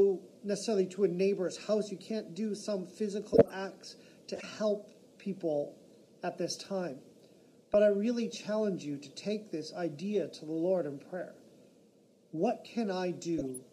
go necessarily to a neighbor's house, you can't do some physical acts to help people at this time. But I really challenge you to take this idea to the Lord in prayer. What can I do